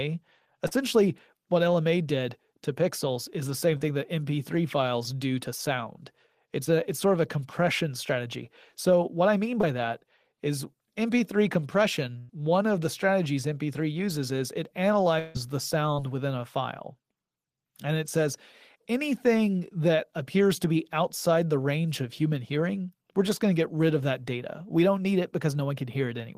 Essentially, what LMA did to pixels is the same thing that MP3 files do to sound. It's, a, it's sort of a compression strategy. So, what I mean by that is MP3 compression, one of the strategies MP3 uses is it analyzes the sound within a file. And it says anything that appears to be outside the range of human hearing, we're just going to get rid of that data. We don't need it because no one can hear it